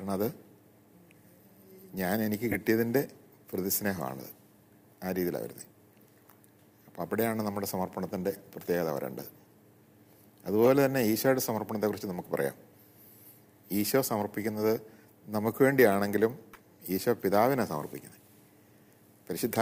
കാരണം അത് ഞാൻ എനിക്ക് കിട്ടിയതിൻ്റെ പ്രതിസ്നേഹമാണത് ആ രീതിയിലാണ് വരുന്നത് അപ്പം അവിടെയാണ് നമ്മുടെ സമർപ്പണത്തിൻ്റെ പ്രത്യേകത വരേണ്ടത് അതുപോലെ തന്നെ ഈശോയുടെ സമർപ്പണത്തെക്കുറിച്ച് നമുക്ക് പറയാം ഈശോ സമർപ്പിക്കുന്നത് നമുക്ക് വേണ്ടിയാണെങ്കിലും ഈശോ പിതാവിനെ സമർപ്പിക്കുന്നത് പരിശുദ്ധാത്മ